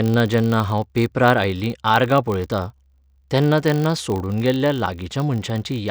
जेन्ना जेन्ना हांव पेपरार आयिल्लीं आर्गां पळयतां, तेन्ना तेन्ना सोडून गेल्ल्या लागिंच्या मनशांची